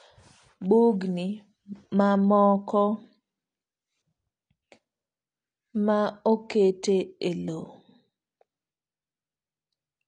bugni ma moko ma okete e lo.